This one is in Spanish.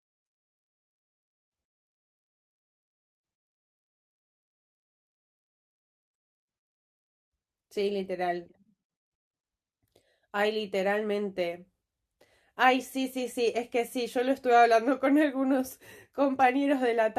Sí, literal. Ay, literalmente. Ay, sí, sí, sí, es que sí, yo lo estuve hablando con algunos compañeros de la